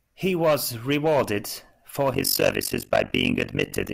He was rewarded for his services by being admitted